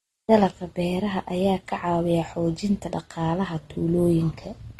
Dalagga beeraha ayaa ka caawiya xoojinta dhaqaalaha tuulooyinka.